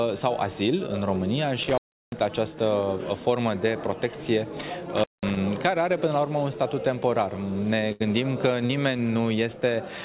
sau azil în România și această uh, formă de protecție um, care are până la urmă un statut temporar. Ne gândim că nimeni nu este